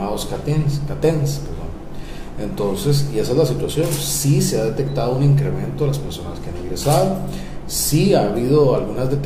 llamados CATENS. catens Entonces, y esa es la situación, sí se ha detectado un incremento de las personas que han ingresado, sí ha habido algunas